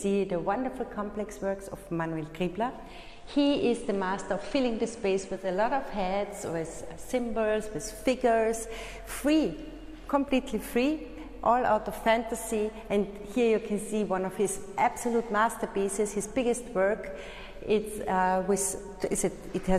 see the wonderful complex works of Manuel Griebler. He is the master of filling the space with a lot of heads, with symbols, with figures, free, completely free all out of fantasy and here you can see one of his absolute masterpieces, his biggest work. It's uh, with, is it, it has